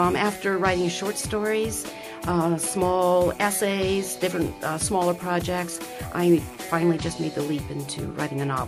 um, after writing short stories, uh, small essays, different uh, smaller projects, I finally just made the leap into writing a novel.